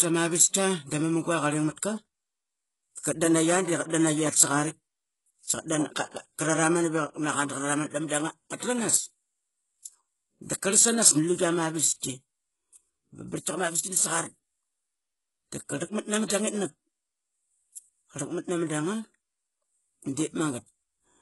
sama vistka dama mung a iparling matka qatdanaya saqaratki da qraramanap i qaknak dama dang nga tranas daprlasanas sluya ma viski. Barlitkiaq luya ma viski nasak aritk da qrlakmat nama dagnitnak grlakmat nama danga dep mangat,